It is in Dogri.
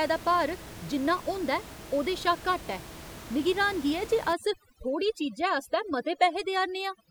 दा भार, जिन्ना होंदा ऐ, ओह्दे शा घट्ट ऐ। मिगी र्हानगी ऐ जे अस थोह्ड़ी चीजै आस्तै मते पैहे देआ'रने आं।